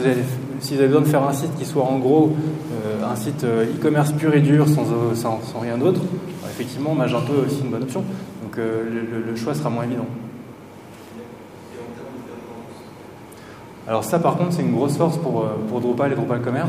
vous avez si vous avez besoin de faire un site qui soit en gros euh, un site euh, e-commerce pur et dur sans, euh, rien d'autre, bah, effectivement, Magento est aussi une bonne option. Donc le, choix sera moins évident. Alors ça, par contre, c'est une grosse force pour, Drupal et Drupal Commerce.